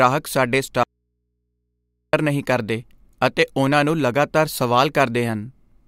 ਗ੍ਰਾਹਕ ਸਾਡੇ ਸਟਾਫ਼ ਕਦਰ ਨਹੀਂ ਕਰਦੇ ਅਤੇ ਉਹਨਾਂ ਨੂੰ ਲਗਾਤਾਰ ਸਵਾਲ ਕਰਦੇ ਹਨ।